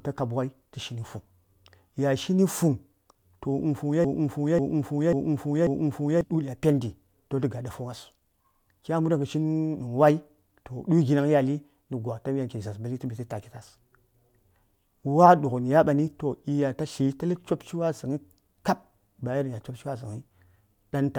ta kab wai tə shini fuŋ ya shini fuŋ toh fuŋ yuŋyi du: ɗi a pendi tə ga ɗa fuŋyes toh moryo kə shini toh du: gi ɗaŋ a yali nə gwa ta nyom ki za:rsə mbətləmi tə ta ki ta:s wa ɗughən ya ɓani tə tli təsəŋ cob shiwasəŋyi baya won ɗaŋ ya cob shi wasən yi baya won ɗaŋ ta